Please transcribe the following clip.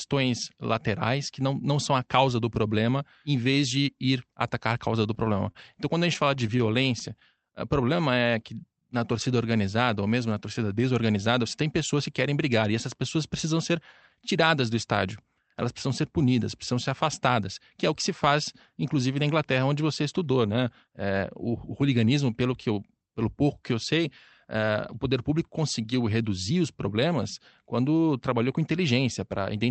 questões laterais que não, não são a causa do problema, em vez de ir atacar a causa do problema. Então, quando a gente fala de violência, o ah, problema é que na torcida organizada ou mesmo na torcida desorganizada, você tem pessoas que querem brigar e essas pessoas precisam ser tiradas do estádio. Elas precisam ser punidas, precisam ser afastadas, que é o que se faz, inclusive, na Inglaterra, onde você estudou. Né? É, o, o hooliganismo, pelo, que eu, pelo pouco que eu sei, é, o poder público conseguiu reduzir os problemas quando trabalhou com inteligência para